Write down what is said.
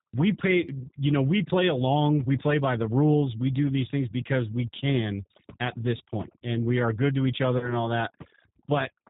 We pay, you know, we play along, we play by the rules, we do these things because we can at this point, and we are good to each other all that. But